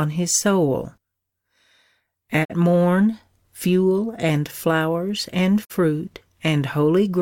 his soul. At morn, fuel and flowers and fruit and holy